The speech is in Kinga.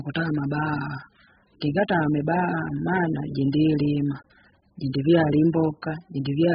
ukutama abaha, ndigatame baha maana jindilima, jindivyale imboka, jindivyale